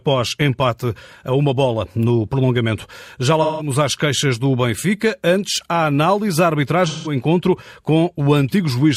após empate a uma bola no prolongamento. Já lá às queixas do Benfica, antes a análise à arbitragem encontro com o antigo juiz